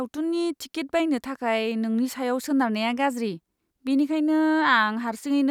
सावथुननि टिकेट बायनो थाखाय नोंनि सायाव सोनारनाया गाज्रि, बेनिखायनो आं हारसिङैनो